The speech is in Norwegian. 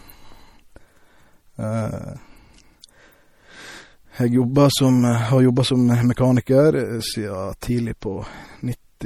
Jeg jobba som har jobba som mekaniker sia tidlig på